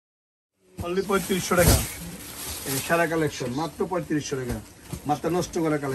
পঁয়ত্রিশশো টাকা সারা কালেকশন মাত্র পঁয়ত্রিশশো টাকা নষ্ট করা